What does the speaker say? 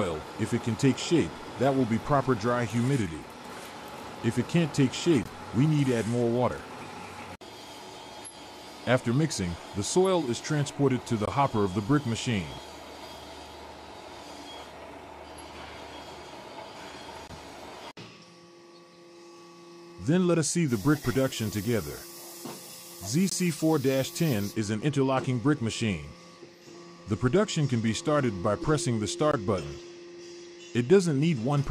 if it can take shape, that will be proper dry humidity. If it can't take shape, we need add more water. After mixing, the soil is transported to the hopper of the brick machine. Then let us see the brick production together. ZC4-10 is an interlocking brick machine. The production can be started by pressing the start button. It doesn't need one